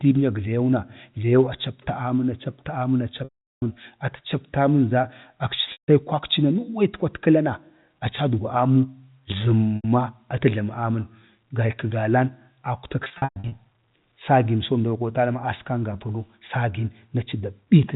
jlayau na jlayau acaptu, amən a captu amən acaptu amən. atə captə amənza akci ətlə aikwak ci nanuweet kwatkəla na akci adgwag amən jləmma, atə jlamə amən daci galan akwtak sagin, sagimso əmda va kootala ma askan gapəno, sagin aci da bitəna